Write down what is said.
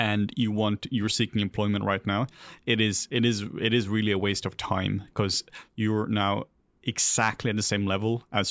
and you want you're seeking employment right now, it is it is it is really a waste of time because you're now exactly at the same level as